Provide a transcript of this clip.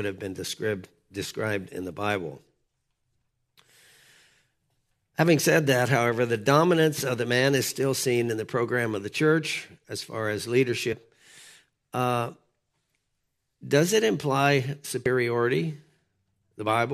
have been described described in the Bible. Having said that, however, the dominance of the man is still seen in the program of the church as far as leadership. Uh, does it imply superiority, the Bible?